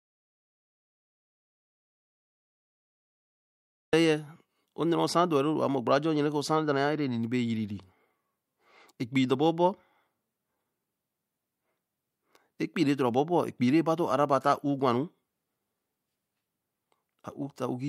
onne ro sa dor ru egbere a jor yen osan dor, epeii re don ra be bor, epeii re be tōo re ra baā laā ōow gwa ru a Oow ri